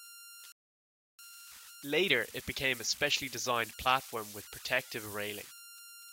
Later, it became a specially designed platform with protective railing.